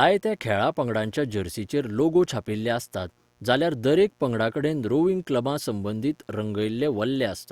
जायत्या खेळां पंगडांच्या जर्सीचेर लोगो छापिल्ले आसतात, जाल्यार दरेका पंगडाकडेन रोविंग क्लबां संबंदीत रंगयल्ले वल्हे आसतात.